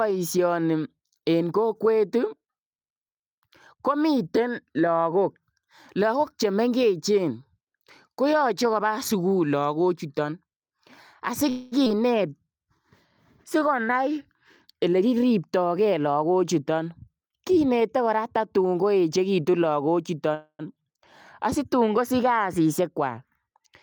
boisioni en kokwet ii komiteen lagook lagook che mengecheen koyachei kobaa sugul lagook chutoon asigineet sikonai ole kiriptai gei lagoook chutoon, kinetee koraa tatuun koechekituun lagook chutoon asituun kosich kasisiek kwaak